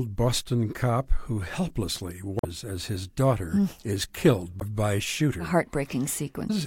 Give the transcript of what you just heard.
Boston cop who helplessly watches as his daughter hmm. is killed drive by shooter. A heartbreaking sequence. is,